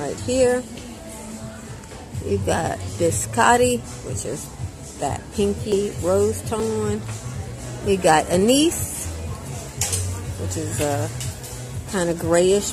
right here. We've got biscotti, which is that pinky rose tone one. We got anise, which is a kind of grayish